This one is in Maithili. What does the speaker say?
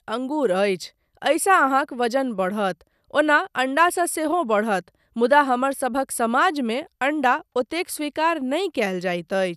अँगूर अछि, एहिसँ अहाँक वजन बढ़त, ओना अण्डासँ सेहो बढ़त मुदा हमरसभक समाजमे अण्डा ओतेक स्वीकार नहि कयल जाइत